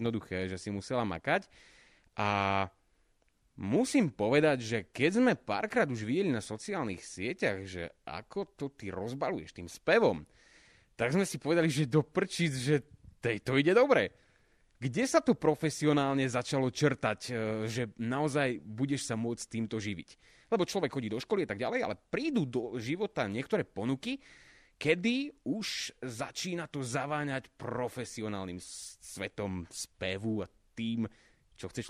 jednoduché, že si musela makať. A musím povedať, že keď sme párkrát už videli na sociálnych sieťach, že ako to ty rozbaluješ tým spevom, tak sme si povedali, že do prčíc, že tejto ide dobre. Kde sa tu profesionálne začalo črtať, e, že naozaj budeš sa môcť týmto živiť? Lebo človek chodí do školy a tak ďalej, ale prídu do života niektoré ponuky, kedy už začína to zaváňať profesionálnym svetom spevu a tým, čo chce